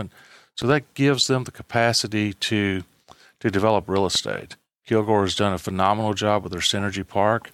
So that gives them the capacity to to develop real estate. Kilgore has done a phenomenal job with their Synergy Park.